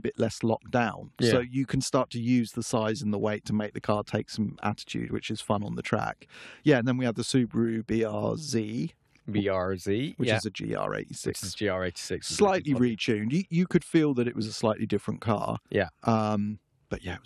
bit less locked down. Yeah. So you can start to use the size and the weight to make the car take some attitude, which is fun on the track. Yeah, and then we have the Subaru BRZ. BRZ, which yeah. is a GR86. Which is GR86. Slightly retuned. You, you could feel that it was a slightly different car. Yeah. Um, but yeah, it was